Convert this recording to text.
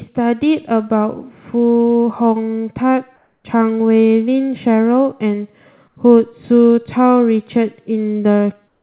studied about Foo Hong Tatt Chan Wei Ling Cheryl and Hu Tsu Tau Richard in the